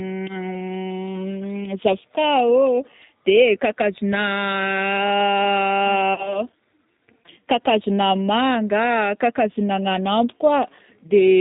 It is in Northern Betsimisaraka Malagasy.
zavoka ô, de kakazonah kakazonah manga a, kakazonah anagnambo koà, de